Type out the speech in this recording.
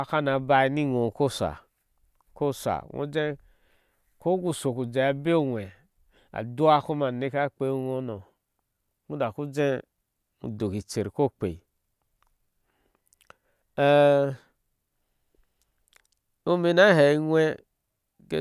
kana bai ni ŋo koshaa koshaa ujeeh koku jeeh a beu oje adua koma a neke a kpewi in no usu dok icher ko ker ime ina hei aŋwé